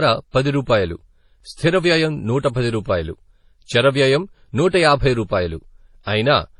పది రూపాయలు, స్థిర వ్యయం నూట పది రూపాయలు, చర వ్యయం నూట యాభై రూపాయలు అయిన